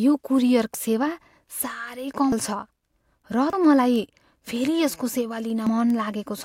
यो कुरियरको सेवा सारै कमसल छ र त मलाई फेरि यसको सेवा लिन मन लागेको